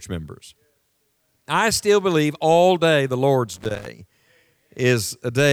members. I still believe all day, the Lord's day, is a day